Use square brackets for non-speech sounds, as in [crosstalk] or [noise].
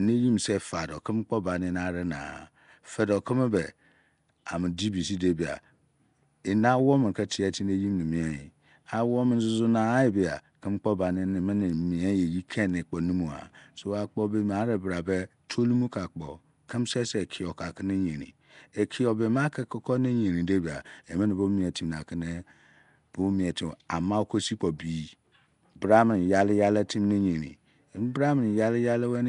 ene yimi8gado keme kpo ba enarinagha gedo keme kpo ba enarinagha gedo keme be amu disi sin de bia enawomene ke tie timi ne eyiminise mieyi awo nene zuzunagha bia keme kpo ba ne emene mieyi kene kpo numugha so akpo keme [unintelligible] sese eki yor kakeme eyerin [unintelligible] de bia emene bo mie timi nake mie timi amaki si kpo biyi bra mene yale yale timi neyerin bra mene yale yale